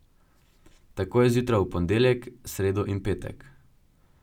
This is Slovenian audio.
Tako je zjutraj v ponedeljek, sredo in petek.